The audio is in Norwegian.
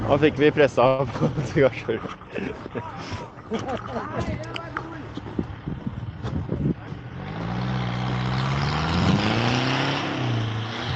Da fikk vi pressa på Sigardskjøret.